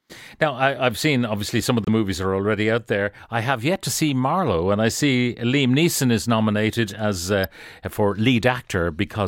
Now, I, have seen obviously some of the movies are already out there. I have yet to see Marlowe, and I see Liam Neeson is nominated as uh, for lead actor because